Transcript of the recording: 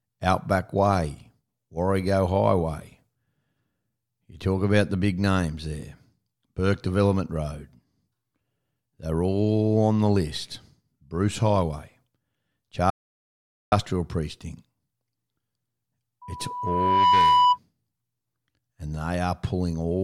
Outback Way, Warrego Highway, you talk about the big names there Burke Development Road. They're all on the list. Bruce Highway, Charters Industrial Precinct. It's all there. And they are pulling all